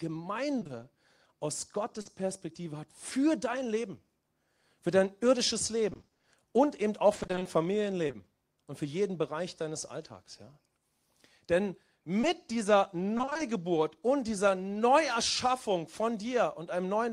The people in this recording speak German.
Gemeinde aus Gottes Perspektive hat für dein Leben, für dein irdisches Leben, und eben auch für dein Familienleben und für jeden Bereich deines Alltags. Ja? Denn mit dieser Neugeburt und dieser Neuerschaffung von dir und einem neuen